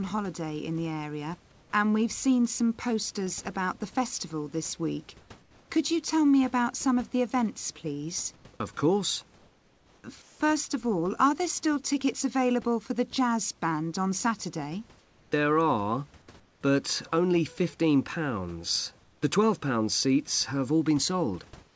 holiday in the area and we've seen some posters about the festival this week. Could you tell me about some of the events, please? Of course. First of all, are there still tickets available for the jazz band on Saturday? There are, but only £15. The £12 seats have all been sold.